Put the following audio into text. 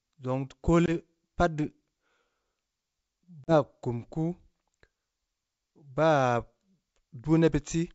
zong teu koole, pat deu baa kum kuu, baa duu neb beud sii.